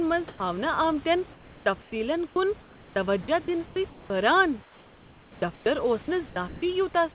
منٛز ہاونہٕ آمتٮ۪ن تفصیلن کن توجہ دنہٕ سۭتۍ حٲران۔ دفتر اوس نہٕ زانٛہہ تہ یوتاہ